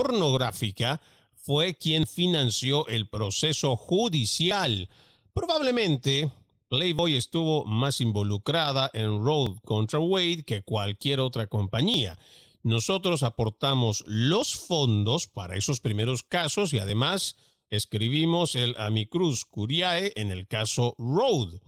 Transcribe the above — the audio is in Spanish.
pornográfica fue quien financió el proceso judicial. Probablemente Playboy estuvo más involucrada en Road contra Wade que cualquier otra compañía. Nosotros aportamos los fondos para esos primeros casos y además escribimos el amicruz curiae en el caso Road.